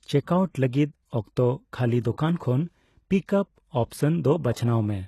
Check out ᱞᱟᱹᱜᱤᱫ ᱚᱠᱛᱚ ᱠᱷᱟᱹᱞᱤ ᱫᱳᱠᱟᱱ ᱠᱷᱚᱱ ᱯᱤᱠᱼᱟᱯ' ᱚᱯᱥᱚᱱ ᱫᱚ ᱵᱟᱪᱷᱱᱟᱣ ᱢᱮ ᱾